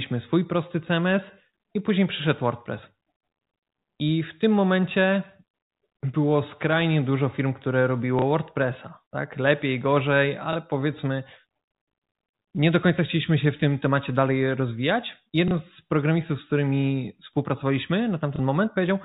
swój prosty CMS i później przyszedł WordPress. I w tym momencie było skrajnie dużo firm, które robiło WordPressa, tak? Lepiej, gorzej, ale powiedzmy, nie do końca chcieliśmy się w tym temacie dalej rozwijać. Jeden z programistów, z którymi współpracowaliśmy na tamten moment, powiedział: